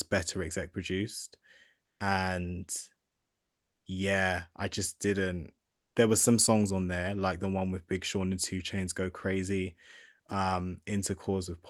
better exec produced. And yeah, I just didn't. There were some songs on there, like the one with Big Sean and 2 Chainz Go Crazy, um, Intercourse with